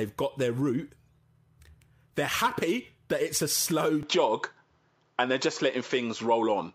they've got their route. They're happy that it's a slow jog and they're just letting things roll on.